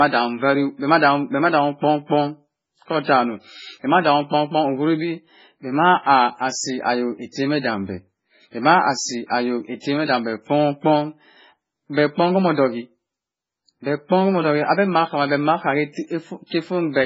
ma dam ko bọng-bọng owuri bi bẹ ma si si ayok etem edam bẹy bẹ ma asi ayok etem edam. be kpon-kpon be kpon bẹ ma odoki, abe amaka bẹ maka ka afon bẹ ka